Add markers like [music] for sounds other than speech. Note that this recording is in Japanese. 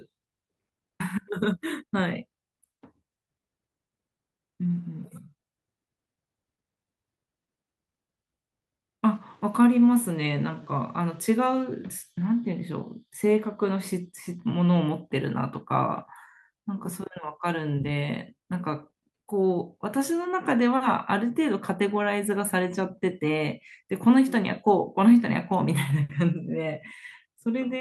[laughs] はい。うんうんあ、わかりますね。なんか、あの、違う、すなんて言うんでしょう。性格のし、し、ものを持ってるなとか、なんかそういうのわかるんで、なんか、こう、私の中では、ある程度カテゴライズがされちゃってて、で、この人にはこう、この人にはこう、みたいな感じで、それ